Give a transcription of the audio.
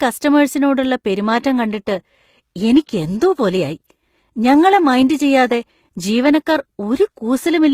കസ്റ്റമേഴ്‌സിനോടുള്ള പെരുമാറ്റം കണ്ടിട്ട് എനിക്ക് എന്തോ പോലെ ആയി. ഞങ്ങളെ മൈൻഡ് ചെയ്യാതെ ജീവനക്കാർ ഒരു കൂസലും